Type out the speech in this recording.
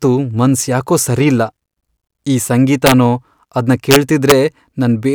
ಮನ್ಸ್ ಯಾಕೋ ಸರಿಯಿಲ್ಲ.. ಈ ಸಂಗೀತನೋ.. ಅದ್ನ ಕೇಳ್ತಿದ್ರೆ ನನ್